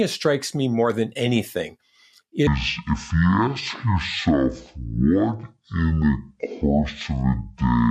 that strikes me more than anything is if you ask yourself, what in the course of a